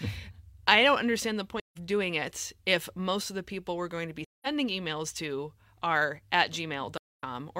I don't understand the point of doing it if most of the people we're going to be sending emails to are at gmail.com